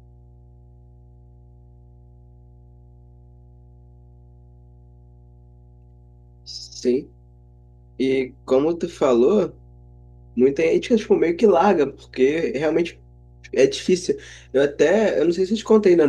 Sim. E como tu falou, muita gente, tipo, meio que larga, porque realmente É difícil. Eu até, eu não sei se eu te contei, né,